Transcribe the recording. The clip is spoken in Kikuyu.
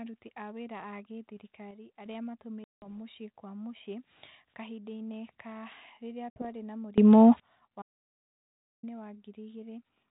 aruti a wĩra a gĩthirikari arĩa matũmĩtwo mĩciĩ kwa mĩciĩ kahinda-inĩ karĩa twarĩ na mũrimũ wa mwaka-inĩ wa ngiri igĩrĩ